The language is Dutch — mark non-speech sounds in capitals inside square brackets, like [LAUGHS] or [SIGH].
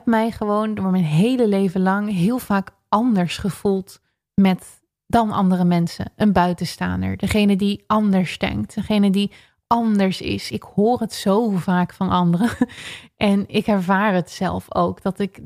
mij gewoon door mijn hele leven lang heel vaak anders gevoeld met dan andere mensen. Een buitenstaander, degene die anders denkt, degene die anders is. Ik hoor het zo vaak van anderen [LAUGHS] en ik ervaar het zelf ook dat ik